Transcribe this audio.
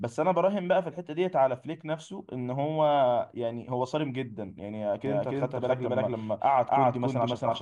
بس انا براهن بقى في الحته ديت على فليك نفسه ان هو يعني هو صارم جدا يعني اكيد انت خدت بالك لما قعد كوندي مثلا عشان اتاخر